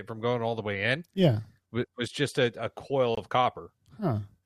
it from going all the way in. Yeah. Was just a, a coil of copper huh.